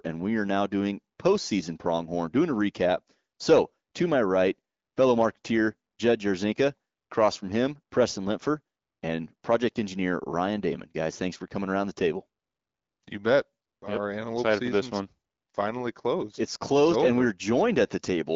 and we are now doing postseason pronghorn, doing a recap. So, to my right, fellow marketeer Judd Jerzinka, across from him, Preston Limpfer, and project engineer Ryan Damon. Guys, thanks for coming around the table. You bet. Yep. Our antelope season this one. finally closed. It's closed, it's and we're joined at the table